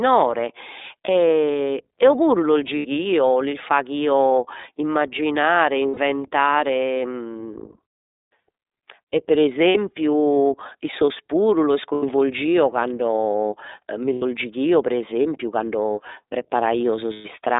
minore e eo puru los giughio, lis faghio immagginare, inventare e pre esempiu issos puru los coinvolgo cando mi los giughio, pre esempiu cando preparaio sos istrazzos,